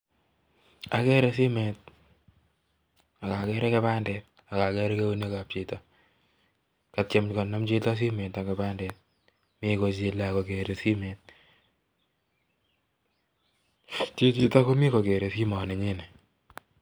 Agere simet akagere kipandet chichotok komii kokere simet nyii